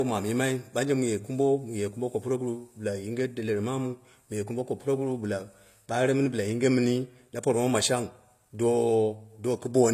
wom amu yimai ɓanje mɨ ye kumbo, mu ye kumbo gɨn ko puro gunu, bila yinge deren mama mu ye kumbo ko puro guru bɨla ɓare muni bɨla yinge muni la pormma shang do ki bonni